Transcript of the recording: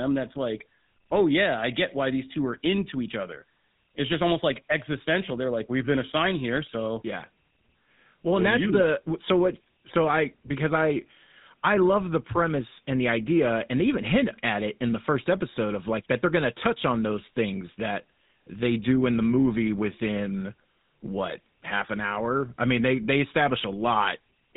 them that's like oh yeah i get why these two are into each other it's just almost like existential. They're like, we've been assigned here, so yeah. Well, and that's you? the so what so I because I I love the premise and the idea, and they even hint at it in the first episode of like that they're going to touch on those things that they do in the movie within what half an hour. I mean, they they establish a lot